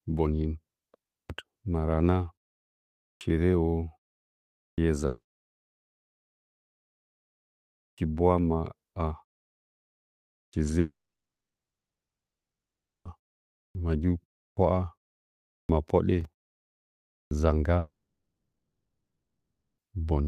ɓungin marana, cherəwo, yeza kibwamwa'a, tizə wangi kwa'a ma podə zangga bwangi